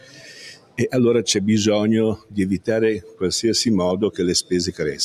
E allora c'è bisogno di evitare in qualsiasi modo che le spese